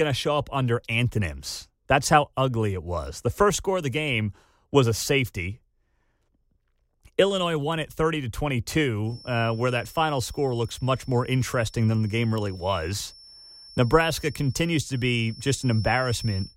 going to show up under antonyms. That's how ugly it was. The first score of the game was a safety. Illinois won it 30 to 22, uh, where that final score looks much more interesting than the game really was. Nebraska continues to be just an embarrassment.